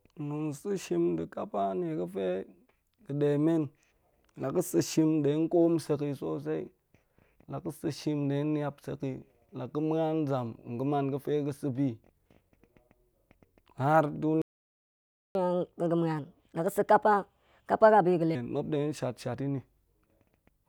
Na̱ sa̱ shem nɗe kapa nie ga̱fe ga̱ ɗe men la ga̱ sa̱ shem ɗe koom sek yi sosai, la ga̱ sa̱ shem ɗe niap sek yi la ga̱ muan zam, nga̱ man ga̱pe ga̱ sa̱ bi har duniya ga̱ ga̱ muap la ga̱ sa̱ kapa, kapa a bi ga̱ len muap ɗe shaf-shaf ta̱ ni,